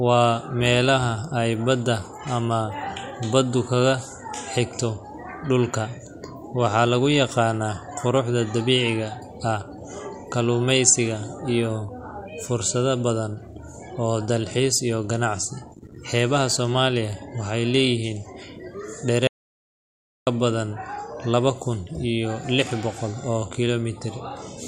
wa melaha aay bada amah badu aay kagaxigto dulka waxa lagu yaqanah quraxda dabiciga, ah kalumeska iyo fursada babadhan iyoh dalxis iyo kanacsi, xebaha somalia waxay leyihin derer kabadhan labo kun iyo lix boqol oo kilomitar